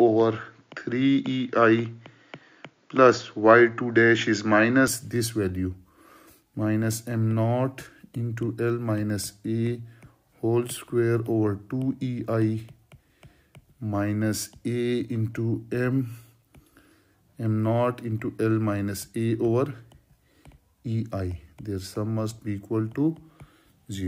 over 3EI plus Y2 dash is minus this value minus M naught into L minus A whole square over 2EI minus A into M M naught into L minus A over EI their sum must be equal to